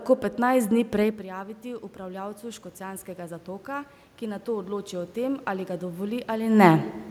tako petnajst dni prej prijaviti upravljavcu Škocjanskega zatoka, ki nato odloči o tem, ali ga dovoli ali ne.